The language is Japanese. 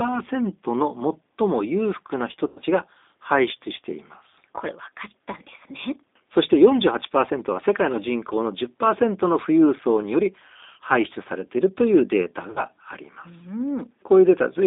1%の最も裕福な人ちが排出していますこれ分かったんですねそして48%は世界の人口の10%の富裕層により排出されているというデータがあります、うん、こういうデータ要